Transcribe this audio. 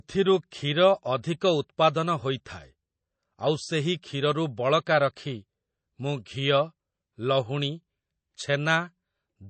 ଏଥିରୁ କ୍ଷୀର ଅଧିକ ଉତ୍ପାଦନ ହୋଇଥାଏ, ଆଉ ସେହି କ୍ଷୀରରୁ ବଳକା ରଖି ମୁଁ ଘିଅ, ଲହୁଣୀ, ଛେନା,